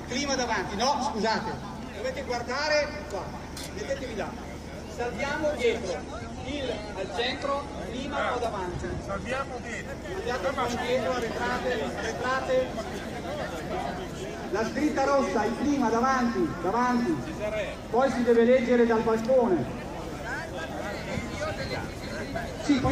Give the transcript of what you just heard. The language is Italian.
clima davanti, no scusate, dovete guardare qua, mettetevi là, salviamo dietro, il al centro, clima o davanti. Salviamo dietro. Salviamo dietro, arretrate, arretrate. La scritta rossa, il clima davanti, davanti. Poi si deve leggere dal balcone. Sì, poi